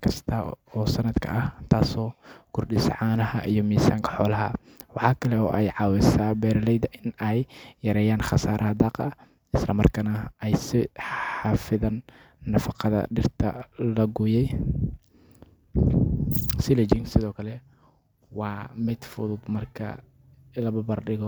kasta oo sanadka ah, taasoo kordhisa caanaha iyo miisaanka xoolaha. Waxa kale oo ay ka caawisaa beeraleyda in ay yareeyaan khasaaraha daaqa, isla markaana ay sii xafidaan nafaqada dhirta la gooyey. Silaging sidoo kale waa mid fudud marka la barbardhigo